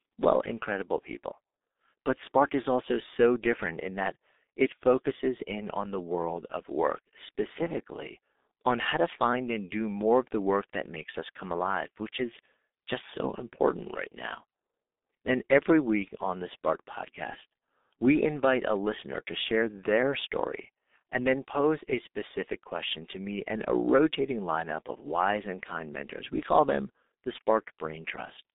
well, incredible people. But Spark is also so different in that it focuses in on the world of work, specifically on how to find and do more of the work that makes us come alive, which is just so important right now. And every week on the Spark podcast, we invite a listener to share their story and then pose a specific question to me and a rotating lineup of wise and kind mentors. We call them the Sparked Brain Trust.